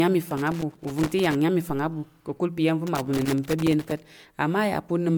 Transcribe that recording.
ifang á ɓu uvəng te iya nnyam ifang á ɓu ka̱kul pa̱ iya̱m va̱ mmaɓu ka̱ nənəm te byen ka̱t. Amma aya pa̱ unəm